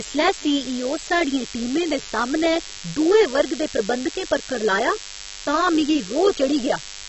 जिसलै C. E. O. साढ़ियें टीमें दे सामनै दुए वर्ग दे प्रबंधकें पर करलाया तां मिगी रोह् चढ़ी गेआ ।